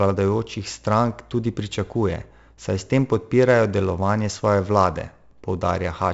vladajočih strank tudi pričakuje, saj s tem podpirajo delovanje svoje vlade, poudarja